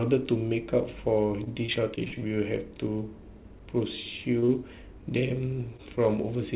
order to make up for this shortage we'll have to pursue them from overseas